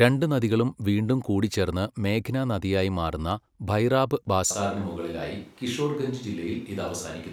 രണ്ട് നദികളും വീണ്ടും കൂടിച്ചേർന്ന് മേഘ്ന നദിയായി മാറുന്ന ഭൈറാബ് ബാസാറിന് മുകളിലായി കിഷോർഗഞ്ച് ജില്ലയിൽ ഇത് അവസാനിക്കുന്നു.